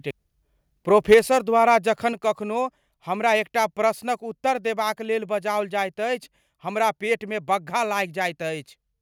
Professor द्वारा जखन कखनो हमरा एकटा प्रश्नक उत्तर देबाक लेल बजाओल जाइत अछि हमर पेटमे बग्घा लागि जाइत अछि।